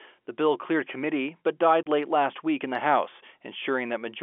The bill cleared committee but died late last week in the House, ensuring that